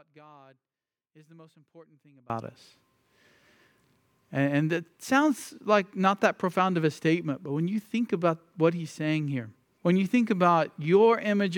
God is the most important thing about us. And it sounds like not that profound of a statement, but when you think about what he's saying here, when you think about your image